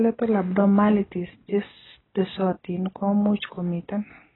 Skeletal abnormalities chetesotin komuch komiten